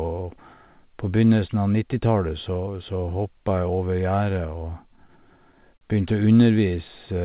Og på begynnelsen av nittitallet så så hoppa jeg over gjerdet og begynte å undervise